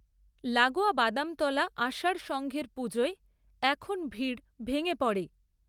লাগোয়া বাদামতলা আষাঢ় সঙ্ঘের পুজোয় এখন ভিড় ভেঙে পড়ে